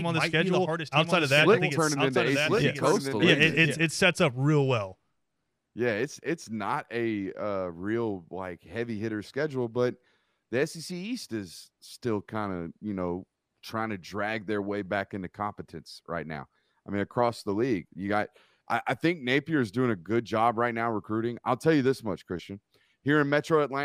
might be the hardest team on the schedule. Outside of that, Slick I think turning into ACC yeah, Coastal. Yeah, it, it, it sets up real well. Yeah, it's it's not a uh, real like heavy hitter schedule, but the SEC East is still kind of you know trying to drag their way back into competence right now. I mean, across the league, you got. I, I think Napier is doing a good job right now recruiting. I'll tell you this much, Christian here in Metro